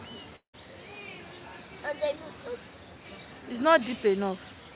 It's not deep enough